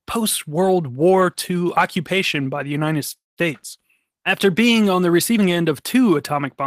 post World War II occupation by the United States. After being on the receiving end of two atomic